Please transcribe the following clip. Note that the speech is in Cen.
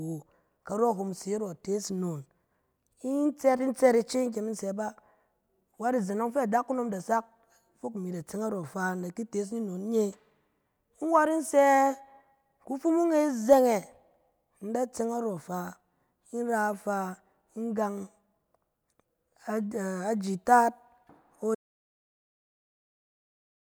wo, karɔ hom se narɔ itees nnon. In tsɛt, in tsɛt ice ba in sɛ bá, wɛt izen ɔng fɛ adakunom da sak fok imi da tseng narɔ fa ni ki tees nnon nye. In wat in sɛ kufumung e zɛngɛ, in da tseng arɔ fa. In ra ifa, in gang, a-aji taat, o